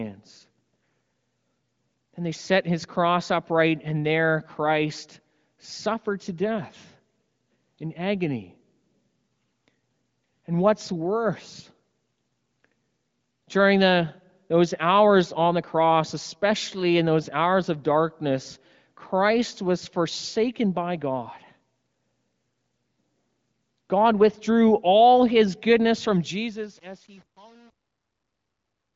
hands. Then they set his cross upright, and there Christ suffered to death in agony. And what's worse, during the, those hours on the cross, especially in those hours of darkness, Christ was forsaken by God. God withdrew all his goodness from Jesus as he hung from the